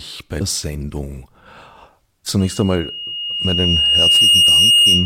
bei der Sendung. Zunächst einmal meinen herzlichen Dank im